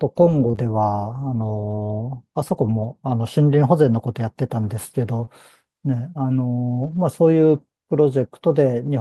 と、コンゴでは、あの、あそこも、あの、森林保全のことやってたんですけど、ね、あの、まあ、そういうプロジェクトで日